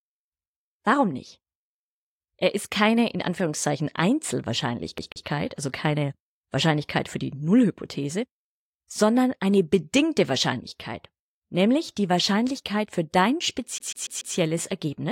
Warum nicht? Er ist keine, in Anführungszeichen, Einzelwahrscheinlichkeit, also keine Wahrscheinlichkeit für die Nullhypothese, sondern eine bedingte Wahrscheinlichkeit nämlich die Wahrscheinlichkeit für dein spezielles Ergebnis